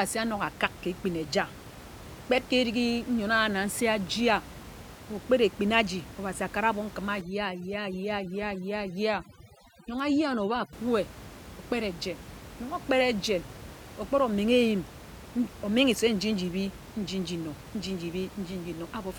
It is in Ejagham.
anok akak ka ekpin eja kped ke eringhi nyen owa na nse aji a okped ekpin aji obhasi akara abo nkim aye aye aye aye aye nnon aye nnon aye nno wa kwe okped ejen nnon okped ejen okped omengha eyim omenghe se nji nji ebhi nji nji nno nji nji ebhi nji nji nno abo